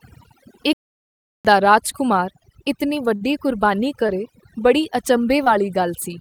ਇਕ ਦਾ ਰਾਜਕੁਮਾਰ ਇਤਨੀ ਵੱਡੀ ਕੁਰਬਾਨੀ ਕਰੇ, ਬੜੀ ਅਚੰਭੇ ਵਾਲੀ ਗੱਲ ਸੀ.